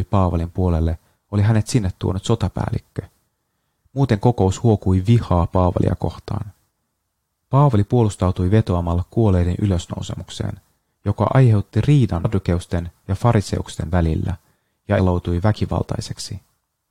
Paavalin puolelle, oli hänet sinne tuonut sotapäällikkö. Muuten kokous huokui vihaa Paavalia kohtaan – Paavali puolustautui vetoamalla kuoleiden ylösnousemukseen, joka aiheutti riidan saddukeusten ja fariseusten välillä ja eskaloitui väkivaltaiseksi.